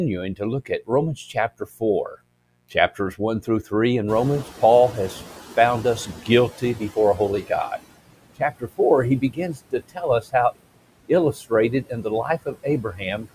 to look at Romans chapter 4. Chapters 1 through 3 in Romans, Paul has found us guilty before a holy God. Chapter 4, he begins to tell us how illustrated in the life of Abraham,